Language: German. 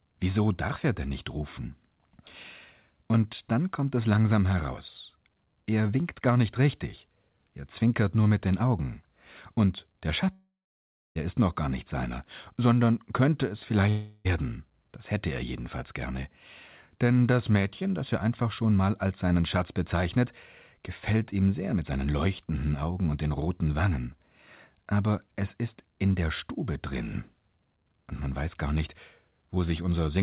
Wieso darf er denn nicht rufen? Und dann kommt es langsam heraus. Er winkt gar nicht richtig. Er zwinkert nur mit den Augen. Und der Schatz, der ist noch gar nicht seiner, sondern könnte es vielleicht werden. Das hätte er jedenfalls gerne. Denn das Mädchen, das er einfach schon mal als seinen Schatz bezeichnet, gefällt ihm sehr mit seinen leuchtenden Augen und den roten Wangen. Aber es ist in der Stube drin. Und man weiß gar nicht, wo sich unser